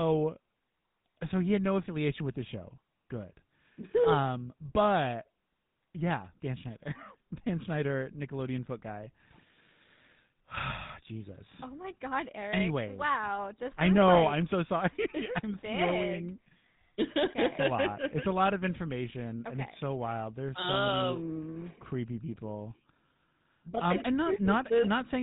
So so he had no affiliation with the show. Good. um but yeah, Dan Schneider. Dan Schneider, Nickelodeon foot guy. Jesus. Oh my God, Eric. Anyways. Wow. This I know. Like, I'm so sorry. I'm big. throwing Okay. It's a lot. It's a lot of information, okay. and it's so wild. There's so um, many creepy people. Um, and not not this... not saying